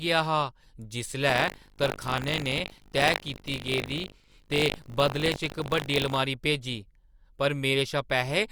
गेआ हा जिसलै तरखानै ने तैऽ कीती गेदी दे बदलै इक बड्डी अलमारी भेजी, पर मेरे शा पैहे